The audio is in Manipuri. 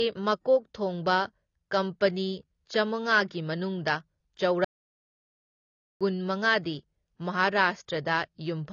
ꯃꯀꯣꯛ ꯊꯣꯡꯕ ꯀꯝꯄꯅꯤ ꯆꯥꯝꯃꯉꯥꯒꯤ ꯃꯅꯨꯡꯗ ꯆꯥꯎꯔꯥꯛꯅ ꯀꯨꯟꯃꯉꯥꯗꯤ ꯃꯍꯥꯔꯥꯁꯇ꯭ꯔꯗ ꯌꯨꯝꯐꯝ